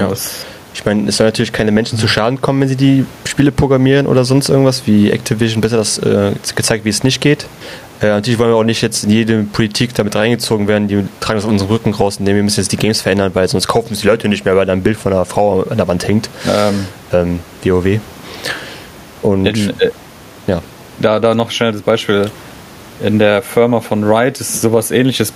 ja. Ich meine, es soll natürlich keine Menschen zu Schaden kommen, wenn sie die Spiele programmieren oder sonst irgendwas, wie Activision besser das äh, gezeigt, wie es nicht geht. Äh, natürlich wollen wir auch nicht jetzt in jede Politik damit reingezogen werden, die tragen das auf unseren Rücken raus, indem wir müssen jetzt die Games verändern, weil sonst kaufen es die Leute nicht mehr, weil da ein Bild von einer Frau an der Wand hängt. Ähm, ähm WoW. Und in, äh, ja. Da, da noch schnell das Beispiel. In der Firma von Riot ist sowas ähnliches